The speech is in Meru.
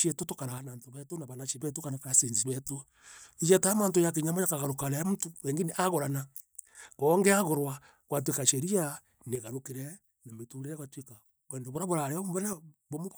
cietu tukaraa na antu beetu na banache beetu kana cousins beetu ijeetaa mantu yaakinya amwe jakagaruka muntu pengine aagurana, koongi agurwa, gwatwika sheria nigarukire na miturire gwatwika wendo buria burari o bumwe